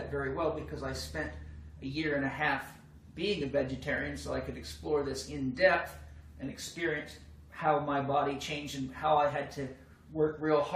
very well because I spent a year and a half being a vegetarian so I could explore this in depth and experience how my body changed and how I had to work real